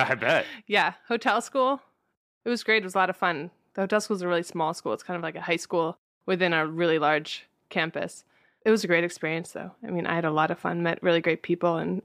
I bet. yeah, hotel school. It was great. It was a lot of fun. The hotel school is a really small school. It's kind of like a high school within a really large campus. It was a great experience, though. I mean, I had a lot of fun, met really great people, and